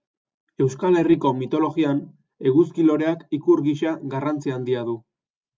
Euskal Herriko mitologian, eguzki-loreak ikur gisa garrantzi handia du.